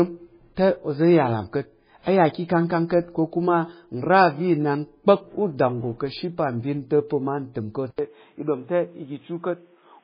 te oza̱ yà ka̱ ikangkang ka̱t ko kuma nra va̱ inan kpa̱k udanggo ka̱ ashe apambin te ma təm ko te, i ɗom te iga chu